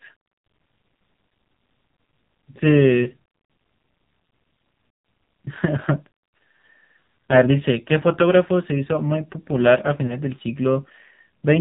Sí. A ver, dice, ¿qué fotógrafo se hizo muy popular a finales del siglo XX